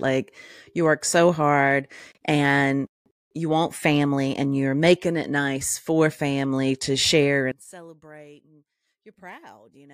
Like you work so hard and you want family and you're making it nice for family to share and celebrate and you're proud, you know,